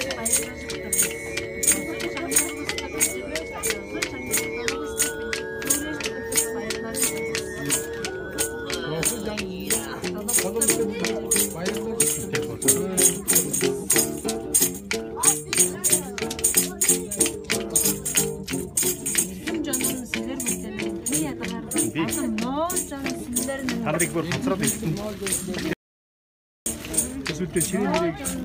Thank you. би таныг бүр хоцроод ирсэн. Тэр Эсвэл тэр чиний мөрийг